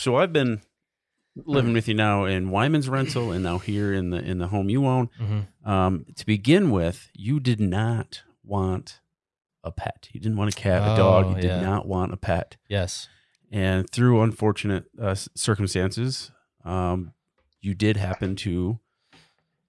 so I've been living with you now in Wyman's rental and now here in the in the home you own. Mm-hmm. Um, to begin with, you did not want a pet. You didn't want a cat, oh, a dog. Oh, you did yeah. not want a pet. Yes. And through unfortunate uh, circumstances, um, you did happen to